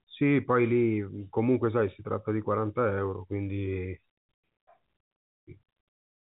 Sì, poi lì comunque, sai, si tratta di 40 euro, quindi,